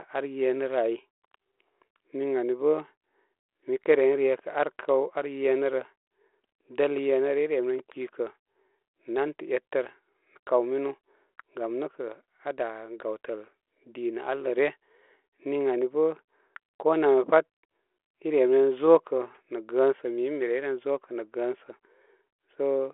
ar yenə rə ai niŋ ani bə mi kən re rekə ar kaw ar yenərə, dəl yenə rə i remi ren kpikə nantə etər kaw minu gam nə kə aa da gawtəl dina al lə ryə niŋ ami bə ko namya pat, i remi ren zokə nə gəənsə mi bə mi rey ren zokə nə gəənsə sə